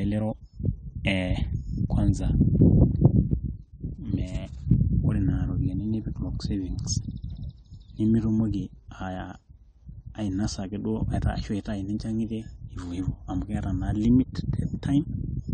elelero aa kwanza ore nona ropiyiani nipik savings nimitumoki aya ainasa ake amu keeta naa limited time